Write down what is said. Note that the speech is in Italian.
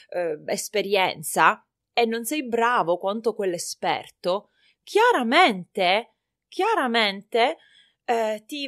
esperienza, e non sei bravo quanto quell'esperto, chiaramente, chiaramente eh, ti